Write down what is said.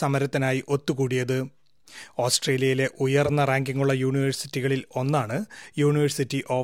സമരത്തിനായി ഒത്തുകൂടിയത് ഓസ്ട്രേലിയയിലെ ഉയർന്ന റാങ്കിങ്ങുള്ള യൂണിവേഴ്സിറ്റികളിൽ ഒന്നാണ് യൂണിവേഴ്സിറ്റി